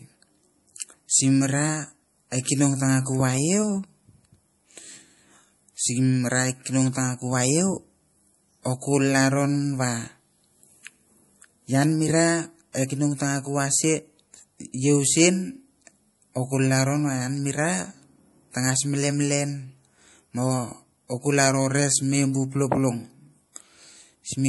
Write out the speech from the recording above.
sim ra eh kinung dta kava iau a kol lavon va ian mi ra eh kinung kava iau sihn oku laron va tangas melemelen o ko laro res me bu pulupulung